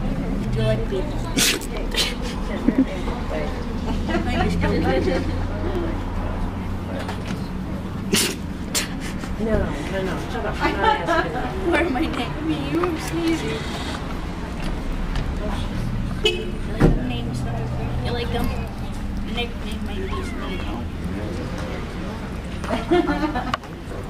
No, no, no, shut up. i Where my name? You sneeze. You like names You like them? Um, nickname my name.